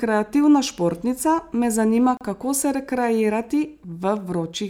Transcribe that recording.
rekreativna športnica, me zanima, kako se rekreirati v vročih